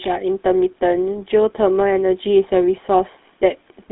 are intermittent geothermal energy is a resource that